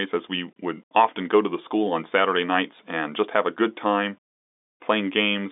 as we would often go to the school on Saturday nights and just have a good time playing games,